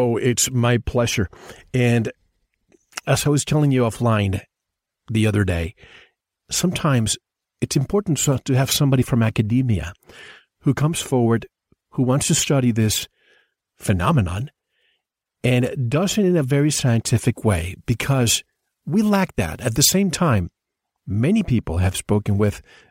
it's my pleasure. And as I was telling you offline the other day, sometimes it's important to have somebody from academia who comes forward, who wants to study this phenomenon, and does it in a very scientific way because we lack that. At the same time, many people have spoken with